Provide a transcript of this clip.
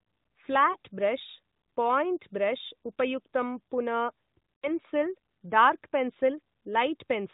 Flat brush, point brush उपयुक्तं पुन pencil, dark pencil light pencil.